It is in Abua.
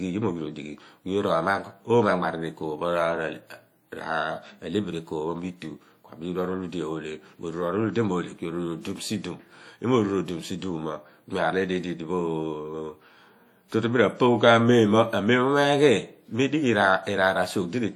odighi ku yoor oru omaagh oomo abaariir ra le biri ekool pho mo itu kuo oru ku yoor oorool ude oolhe ku yoor rooihe ku yoor oru oduum siduum ku yoor roru odum sidum mo kumi a ru arool idipho idipho oh tu tu mi ra pooghan meem mo a mem mo meeghi me dighi iraar asuugh di retue